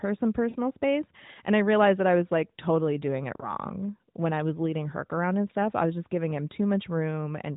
her some personal space. And I realized that I was like totally doing it wrong when I was leading Herc around and stuff. I was just giving him too much room and